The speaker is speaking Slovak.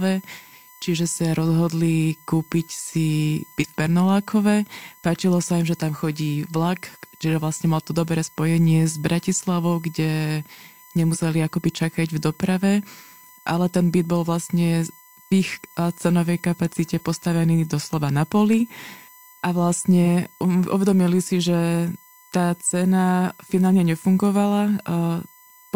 čiže sa rozhodli kúpiť si byt v Bernolákove. Páčilo sa im, že tam chodí vlak, čiže vlastne mal to dobré spojenie s Bratislavou, kde nemuseli akoby čakať v doprave, ale ten byt bol vlastne v ich cenovej kapacite postavený doslova na poli a vlastne um, uvedomili si, že tá cena finálne nefungovala,